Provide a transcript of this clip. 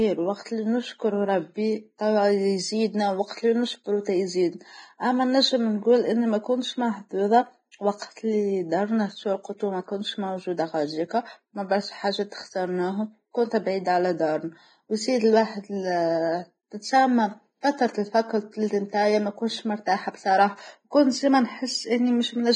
خير وقت اللي نشكروا ربي يزيدنا وقت اللى نشكروا تيزيدنا، أما نجم نقول إني ما كنتش محظوظة وقت اللي دارنا سورقت وما كانتش موجودة خارجيكا ما باش حاجة تختارناهم كنت بعيدة على دارنا ونسيد الواحد لنتسامم فترة الفاكلتى بتاعى ماكنتش مرتاحة بصراحة ماكنتش ديما نحس إني مشناش